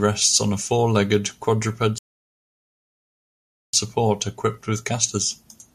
rests on a four-legged quadruped support equipped with casters.